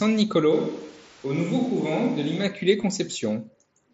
San Niccolo au nouveau couvent de l'Immaculée-Conception.